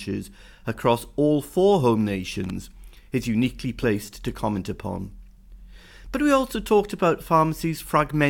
across all four home nations, is uniquely placed to comment upon. But we also talked about pharmacy's fragmented